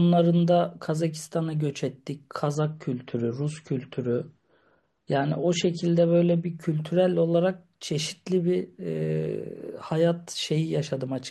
sonlarında Kazakistan'a göç ettik. Kazak kültürü, Rus kültürü. Yani o şekilde böyle bir kültürel olarak çeşitli bir e, hayat şeyi yaşadım